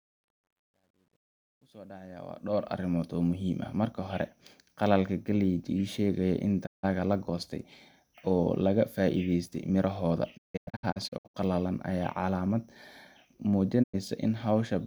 waxaa maskaxdeyda kusoo dhacaya door arimood oo muhiim ah, marka hore, qalalka galeyda ii shegayo ini dhalaga lagoostay oo laga faa'iideyste mirahooda, beerahas oo qalalan aya calaamad mujineysa in howsha